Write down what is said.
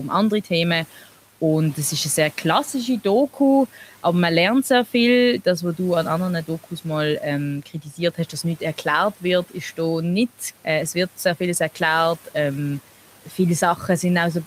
um andere Themen. Und es ist eine sehr klassische Doku, aber man lernt sehr viel. Das, was du an anderen Dokus mal ähm, kritisiert hast, dass nicht erklärt wird, ist hier nicht. Äh, es wird sehr vieles erklärt. Ähm, viele Sachen sind auch so ein